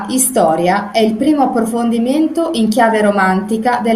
"Historia..." è il primo approfondimento in chiave romantica